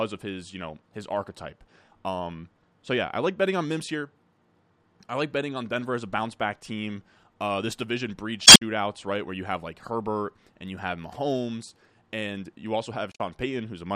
of his, you know, his archetype. Um, so yeah, I like betting on Mims here. I like betting on Denver as a bounce back team. Uh, this division breeds shootouts, right? Where you have like Herbert and you have Mahomes and you also have Sean Payton, who's a much